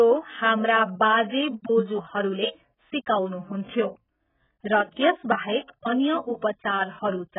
हाम्रा बाजे बोजुहरूले सिकाउनुहुन्थ्यो र त्यसबाहेक अन्य उपाचारहरू